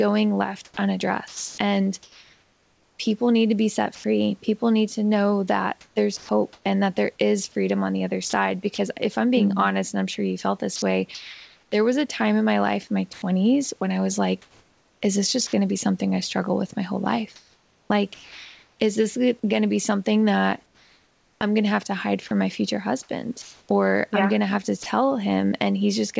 going left unaddressed. And people need to be set free. People need to know that there's hope and that there is freedom on the other side. Because if I'm being mm-hmm. honest, and I'm sure you felt this way, there was a time in my life, in my 20s, when I was like, is this just going to be something I struggle with my whole life? Like, is this going to be something that I'm going to have to hide from my future husband? or yeah. I'm going to have to tell him and he's just going